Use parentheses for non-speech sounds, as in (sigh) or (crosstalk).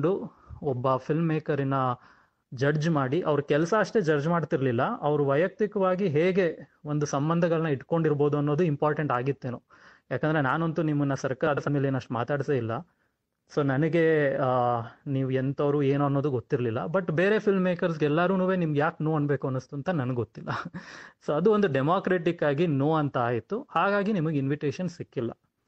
ಒಬ್ಬ film ಮೇಕರಿನ judge ಮಾಡಿ ಅವ್ರ ಕೆಲಸ ಅಷ್ಟೇ ಜಡ್ಜ್ ಮಾಡ್ತಿರ್ಲಿಲ್ಲ ಅವ್ರು ವೈಯಕ್ತಿಕವಾಗಿ ಹೇಗೆ ಒಂದು ಸಂಬಂಧಗಳನ್ನ ಇಟ್ಕೊಂಡಿರ್ಬೋದು ಅನ್ನೋದು ಇಂಪಾರ್ಟೆಂಟ್ ಆಗಿತ್ತೇನು ಯಾಕಂದ್ರೆ ನಾನಂತೂ ನಿಮ್ಮನ್ನ ಸರ್ಕಸ್ ಆದ್ಮೇಲೆ ಏನಷ್ಟು ಮಾತಾಡ್ಸೇ ಇಲ್ಲ ಸೊ ನನಗೆ ನೀವು ಎಂಥವ್ರು ಏನು ಅನ್ನೋದು ಗೊತ್ತಿರಲಿಲ್ಲ ಬಟ್ ಬೇರೆ ಫಿಲ್ಮ್ ಮೇಕರ್ಸ್ಗೆ ಎಲ್ಲರೂ ನಿಮ್ಗೆ ಯಾಕೆ ನೋ ಅನ್ಬೇಕು ಅನ್ನಿಸ್ತು ಅಂತ ನನಗೆ ಗೊತ್ತಿಲ್ಲ ಸೊ (laughs) ಅದು ಒಂದು ಡೆಮೋಕ್ರೆಟಿಕ್ ಆಗಿ ನೋ ಅಂತ ಆಯಿತು ಹಾಗಾಗಿ ನಿಮಗೆ ಇನ್ವಿಟೇಷನ್ ಸಿಕ್ಕಿಲ್ಲ